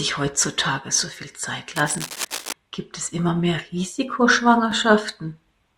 sich heutzutage so viel Zeit lassen, gibt es immer mehr Risikoschwangerschaften.